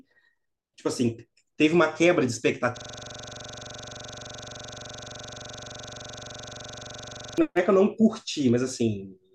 tipo assim, teve uma quebra de expectativa, é que eu não curti, mas assim,